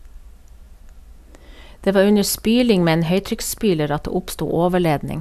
Det var under spyling med en høytrykksspyler at det oppsto overledning.